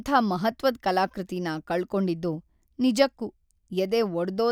ಮಹತ್ತ್ವದ್ ಕಲಾಕೃತಿನ ಕಳ್ಕೊಂಡಿದ್ದು ನಿಜಕ್ಕೂ ಎದೆ